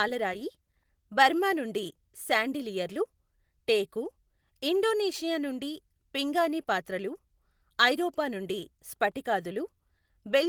పాలరాయి, Burma నుండి శాండిలియర్లు, టేకు, ఇండోనేషియా నుండి పింగాణీ పాత్రలు, ఐరోపా నుండి స్ఫటికాదులు,